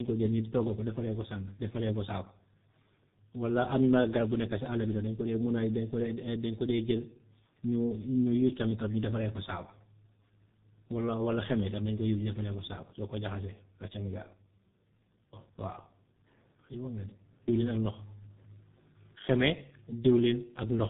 nañ koo jël ñu togg ko defaree ko sànk defaree ko saabu. Walla am na garab bu nekka si àll bi de dañ ko dee mun a dañ ko dee dañ ko dee jël ñu ñu use tamit ko ñu defaree ko saabu, walla walla xeme tam dañ koy use ñu defaree ko saabu soo ko jaxasee waaw yow mun nga di diwlin ak ndox, xeme diwlin ak ndox.